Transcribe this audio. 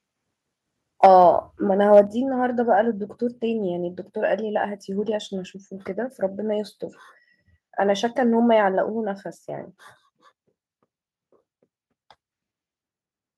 اه ما انا هوديه النهارده بقى للدكتور تاني يعني الدكتور قال لي لا هاتيهولي عشان اشوفه كده فربنا يستر انا شاكه ان هم يعلقوه نفس يعني